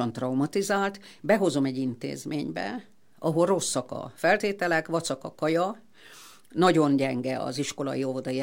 traumatizált, behozom egy intézménybe, ahol rosszak a feltételek, vacak a kaja, nagyon gyenge az iskolai óvodai